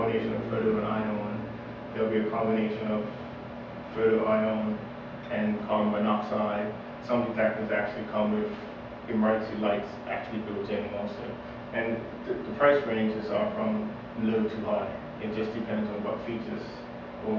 combination of photo and ion one. There'll be a combination of photo-ion and carbon monoxide. Some detectors actually come with emergency lights actually built in also. And th the price ranges are from low to high. It just depends on what features or